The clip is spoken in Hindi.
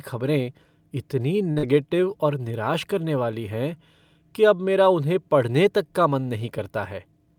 खबरें इतनी नेगेटिव और निराश करने वाली हैं कि अब मेरा उन्हें पढ़ने तक का मन नहीं करता है।